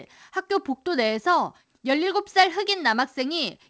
학교 복도 내에서 17살 흑인 남학생이